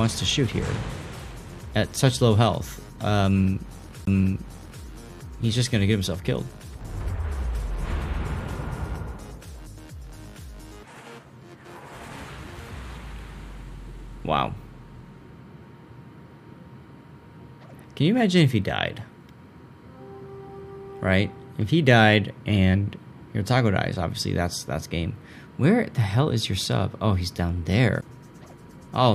wants to shoot here. At such low health. Um, he's just going to get himself killed. Wow. Can you imagine if he died? Right? If he died and your taco dies, obviously that's that's game. Where the hell is your sub? Oh, he's down there. Oh